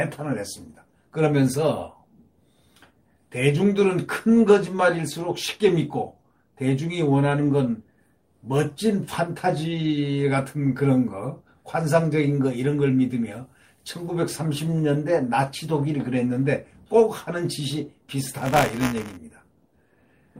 개탄을 했습니다. 그러면서 대중들은 큰 거짓말일수록 쉽게 믿고 대중이 원하는 건 멋진 판타지 같은 그런 거, 환상적인 거 이런 걸 믿으며 1930년대 나치 독일이 그랬는데 꼭 하는 짓이 비슷하다 이런 얘기입니다.